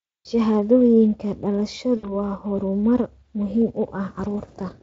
Shahaadooyinka dhalashadu waa horumar muhiim u ah carruurta.